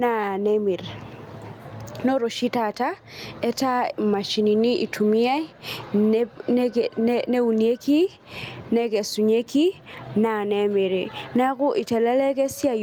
naa nemirr nore oshi taata etaa imashinini itumiae ne neke neunieki nekesunyieki naa nemiri neku iteleleka esiai